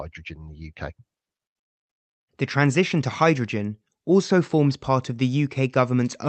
hydrogen in the UK. The transition to hydrogen also forms part of the UK government's